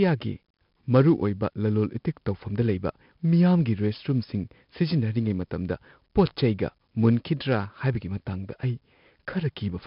ꯃꯔꯨꯑꯣꯏꯕ ꯂꯂꯣꯟ-ꯏꯇꯤꯛ ꯇꯧꯐꯝꯗ ꯂꯩꯕ ꯃꯤꯌꯥꯝꯒꯤ ꯔꯦꯁꯠꯔꯨꯝꯁꯤꯡ ꯁꯤꯖꯤꯟꯅꯔꯤꯉꯩ ꯃꯇꯝꯗ ꯄꯣꯠ-ꯆꯩꯒ ꯃꯨꯟꯈꯤꯗ꯭ꯔꯥ ꯍꯥꯏꯕꯒꯤ ꯃꯇꯥꯡꯗ ꯑꯩ ꯈꯔ ꯀꯤꯕ